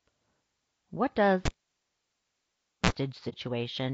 What does hostage situation,